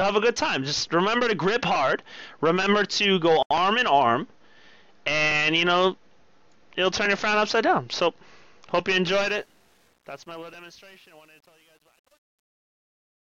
have a good time. Just remember to grip hard. Remember to go arm in arm, and you know it'll turn your frown upside down. So hope you enjoyed it. That's my little demonstration. I wanted to tell you guys about. I told you guys about this earlier,